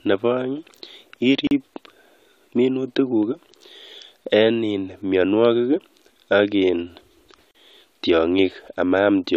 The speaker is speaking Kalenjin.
nebo oeng irib minutikuk en mionwokik ak iin tiongik amaam